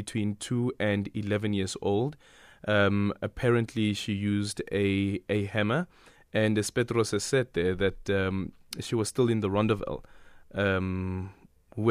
between two and 11 years old. Um, apparently, she used a a hammer, and as Petros has said there, that um, she was still in the rondavel um, with